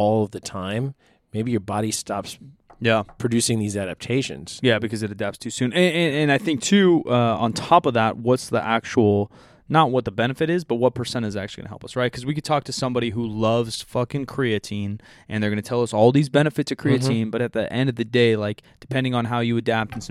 all the time, maybe your body stops yeah producing these adaptations yeah because it adapts too soon and, and, and i think too uh, on top of that what's the actual not what the benefit is, but what percent is actually going to help us, right? Because we could talk to somebody who loves fucking creatine and they're going to tell us all these benefits of mm-hmm. creatine, mm-hmm. but at the end of the day, like depending on how you adapt and some